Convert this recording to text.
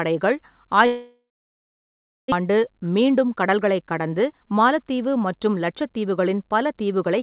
படைகள் ஆண்டு மீண்டும் கடல்களைக் கடந்து, மாலத்தீவு மற்றும் லட்சத்தீவுகளின் பல தீவுகளைக்